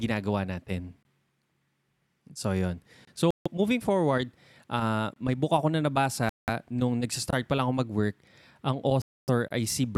ginagawa natin. So, yon So, moving forward, uh, may book ako na nabasa nung nagsistart pa lang ako mag-work. Ang author ay si